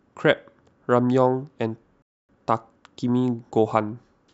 Crepe Ramyeon and Takikomi Gohan